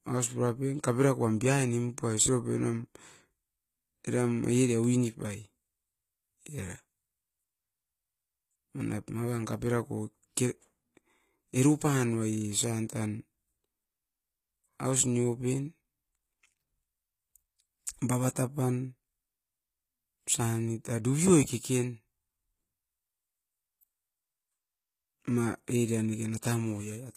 Os pura puaim oinom kaperakoan biai num puai, eram area wini pai era, manap mavan kapera-ko eru panu aie osan tan aus nio pen bava tapan. Osani ta dui dui keken. Ma area atamo dake